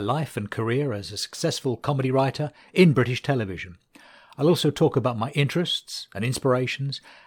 life and career as a successful comedy writer in British television. I'll also talk about my interests and inspirations